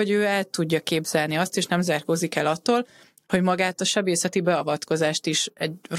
hogy ő el tudja képzelni azt, és nem zárkózik el attól, hogy magát a sebészeti beavatkozást is egy